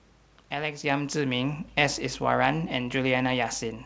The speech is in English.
Alex Yam Ziming S Iswaran and Juliana Yasin